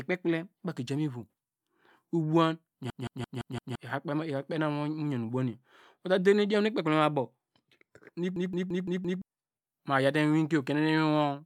ikpe kpilene imaki jamu ivom ubuwan yon ikpen uta der nu idiom nu ikpe kpilem abaw ikpol ma uyaw